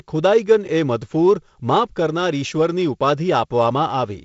ખુદાઈગન એ મઘફુર માફ કરનાર ઈશ્વરની ઉપાધિ આપવામાં આવી.